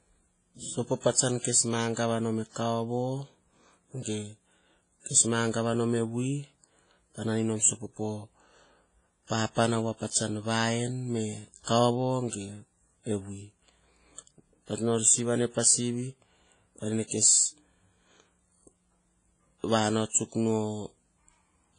Sopo pa tsan magava e kaovo. Ge kes magava nom e vui patsan sopo voapo papana poya en, kauvo. Gevui, pa nor sivi ane pa sivi pa nene kes vanao tsuk nu